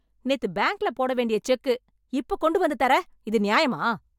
நேத்து பேங்க்ல போட வேண்டிய செக் இப்ப கொண்டு வந்து தர, இது நியாயமா?